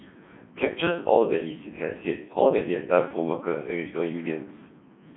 captures all that he had said all that he has done for workers and with the unions